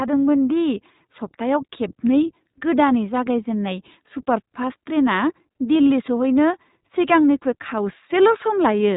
खिन्थादोंमोन दि सप्तायाव खेबनै गोदानै जागायजेन्नाय सुपारफास्ट ट्रेनआ दिल्ली सौहैनो सिगांनिख्रुइ खावसेल' सम लायो!